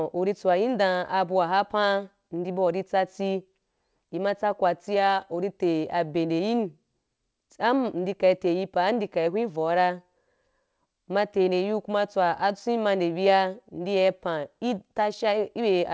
uri twa’n dan abu wa’a a a pɛn? Nde bua ri tsati, nma tsakwati uri ta be nde yin, am ndi ka’n ta ye pa am nde ka nweh voa, ma ta nde yu, ko una twa atwen ma nde bya’a ndi ya pan itasha, ibe a